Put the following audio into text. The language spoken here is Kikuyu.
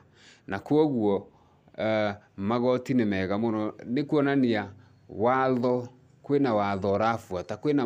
Na kũoguo, magoti nĩ mega mũno, nĩkũonania watho, kwĩna watho ũrabuata, kwĩna